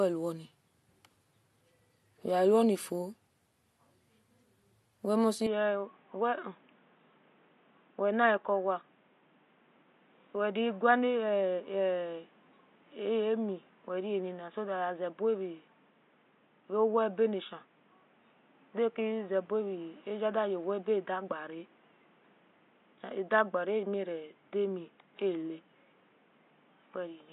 weumoni wewonifo wemosti eweu welivekowa wegalemi weranihi sothat ozebua owaebenishen dagezebua vegedauwaebe adagen adagea amiredami ae welenina